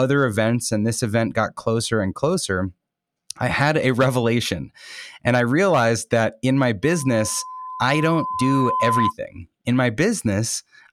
other events and this event got closer and closer, I had a revelation and I realized that in my business, I don't do everything. In my business,